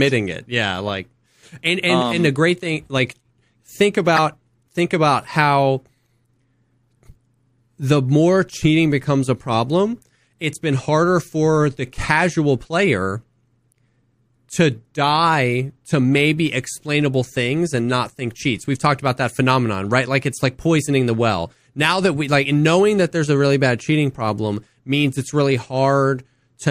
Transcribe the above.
admitting it. Yeah, like, and and um, and the um, great thing, like, think about think about how the more cheating becomes a problem, it's been harder for the casual player to die to maybe explainable things and not think cheats. We've talked about that phenomenon, right? Like it's like poisoning the well. Now that we like knowing that there's a really bad cheating problem means it's really hard to